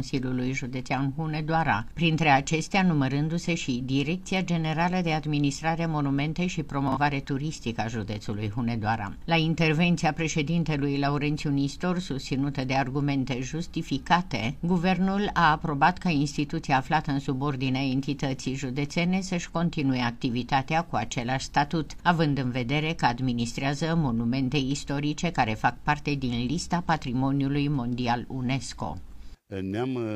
Consiliului Județean Hunedoara, printre acestea numărându-se și Direcția Generală de Administrare Monumente și Promovare Turistică a județului Hunedoara. La intervenția președintelui Laurențiu Nistor, susținută de argumente justificate, guvernul a aprobat ca instituția aflată în sub subordinea entității județene să-și continue activitatea cu același statut, având în vedere că administrează monumente istorice care fac parte din lista Patrimoniului Mondial UNESCO. Ne-am